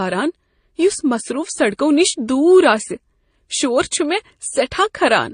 ژھاران یس مصروف سڑکو نش دور آسہ شور چھ مےٚ سیٹھاہ کھران"